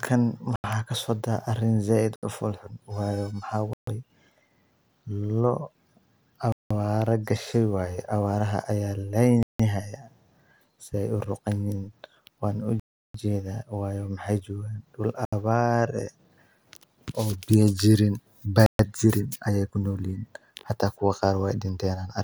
Halkan maxaaka socda arrin zayd u folhun. Waynambaa way la awaaray gashay waaye awaar ahaa ayaa laynihaya sayd u ruqaniin. Way u jeedhay way u xajoon dul abaare oo biyo jirin badh jirin ayey ku noolin hata kuwa qaar way dinteen